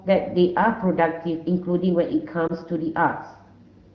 that they are productive including when it comes to the arts